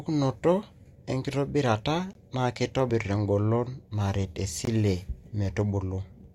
pukunoto enkitobirata na kitobir engolon naret iseli metubulu,